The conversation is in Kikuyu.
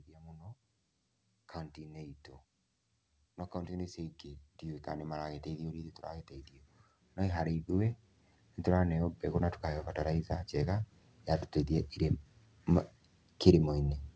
mũno kauntĩ-inĩ itũ, no kauntĩ-inĩ ici ingĩ ndiũwĩ kana nĩ maragĩteithio ũrĩa ithuĩ tũragĩteithio no harĩ ithuĩ, nĩ tũraheo mbegũ na tũkaheo fertilizer njega, iratũteithia irĩ kilimo -inĩ.